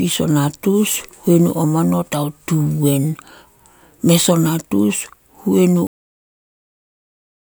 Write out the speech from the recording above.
o natus huenu o manot ao tuwen, mes o natus huenu tosia,